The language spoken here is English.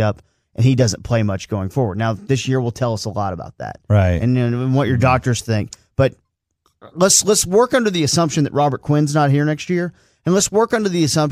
up and he doesn't play much going forward. Now this year will tell us a lot about that, right? And, and what your doctors think. But let's let's work under the assumption that Robert Quinn's not here next year, and let's work under the assumption